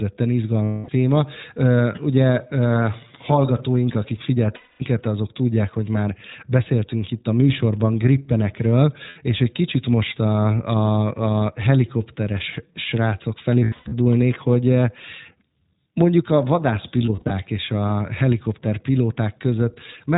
izgalmas téma. Uh, ugye uh, hallgatóink, akik figyeltek minket, azok tudják, hogy már beszéltünk itt a műsorban grippenekről, és egy kicsit most a, a, a helikopteres srácok felé fordulnék, hogy eh, mondjuk a vadászpilóták és a helikopterpilóták között